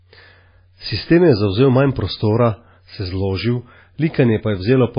Sistem je zavzel manj prostora, se zložil, likanje pa je vzelo